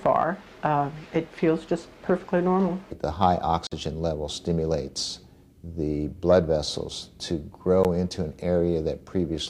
far, uh, it feels just perfectly normal. The high oxygen level stimulates the blood vessels to grow into an area that previously